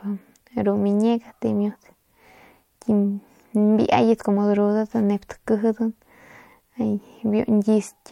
ru biñegat dimiut mbiayit o nep tikijidn y biu nyius